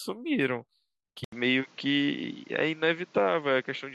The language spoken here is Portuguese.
sumiram, que meio que é inevitável, é questão de